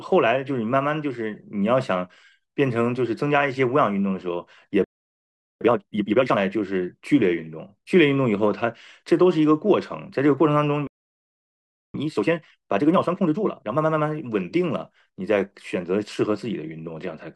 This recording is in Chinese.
后来就是你慢慢就是你要想变成就是增加一些无氧运动的时候，也不要也也不要一上来就是剧烈运动。剧烈运动以后它，这都是一个过程，在这个过程当中，你首先把这个尿酸控制住了，然后慢慢慢慢稳定了。你再选择适合自己的运动，这样才